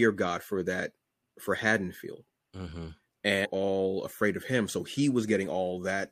god for that for Haddonfield. Uh-huh. And all afraid of him. So he was getting all that